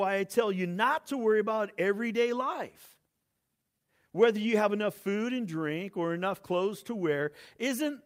why I tell you not to worry about everyday life. Whether you have enough food and drink or enough clothes to wear, isn't